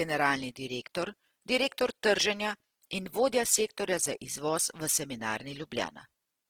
generalni direktor, direktor trženja in vodja sektorja za izvoz v Semenarni Ljubljana.